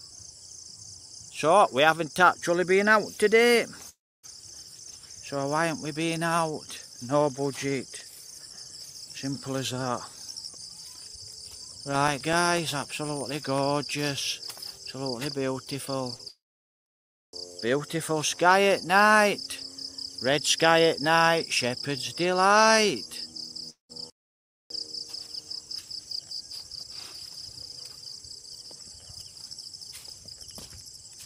So, we haven't actually been out today. So why aren't we being out? No budget. Simple as that. Right guys, absolutely gorgeous. Absolutely beautiful beautiful sky at night, red sky at night, shepherd's delight.